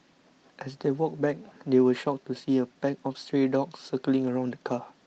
as they walked back they were shocked to see a pack of stray dogs circling around the car